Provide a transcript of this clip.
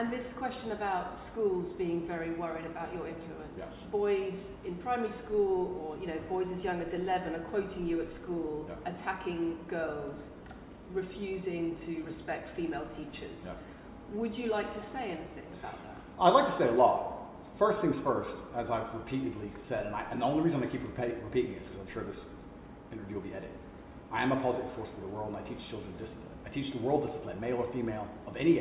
And this question about schools being very worried about your influence. Boys in primary school or you know boys as young as 11 are quoting you at school, attacking girls refusing to respect female teachers. Yeah. Would you like to say anything about that? I'd like to say a lot. First things first, as I've repeatedly said, and, I, and the only reason I keep repeat, repeating it is because I'm sure this interview will be edited. I am a positive force for the world, and I teach children discipline. I teach the world discipline, male or female, of any